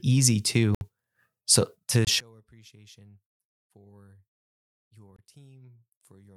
easy too, so to show appreciation for your team, for your